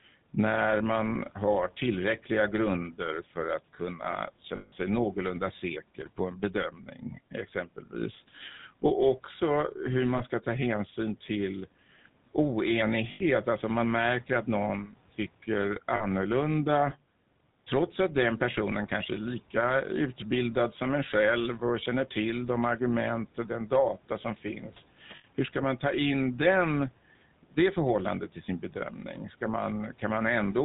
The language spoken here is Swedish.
när man har tillräckliga grunder för att kunna känna sig någorlunda säker på en bedömning exempelvis. Och också hur man ska ta hänsyn till oenighet, alltså man märker att någon tycker annorlunda trots att den personen kanske är lika utbildad som en själv och känner till de argument och den data som finns. Hur ska man ta in den det förhållandet till sin bedömning? Ska man, kan man ändå